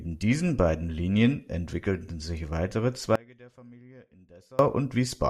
diesen beiden Linien entwickelten sich weitere Zweige und Wiesbaden.